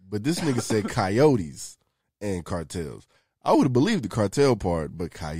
but this nigga said coyotes and cartels. I would have believed the cartel part, but